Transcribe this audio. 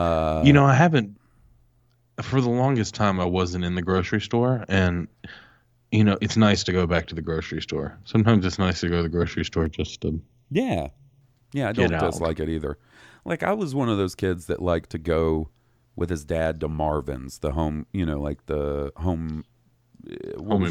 Uh, you know, I haven't for the longest time. I wasn't in the grocery store, and you know, it's nice to go back to the grocery store. Sometimes it's nice to go to the grocery store just to yeah yeah, I don't dislike it either. Like I was one of those kids that liked to go with his dad to Marvin's, the home, you know, like the home uh, home